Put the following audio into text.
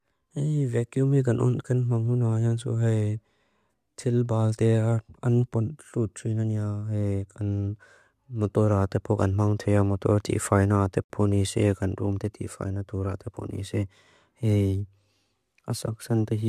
Hei, vekyu megan undkan maungun ayaansu hei til baal te a'a anpan lútsui na niya. Hei, kan mudor a'a tapo kan maung te a'a mudor ti faina a'a tapo ni se, kan rúm te ti faina tu ra'a tapo ni se. Hei, asaksan te